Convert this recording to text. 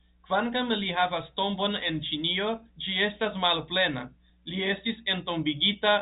Kvankam li havas tombon en Ĉinio, ĝi estas malplena: li estis entombigita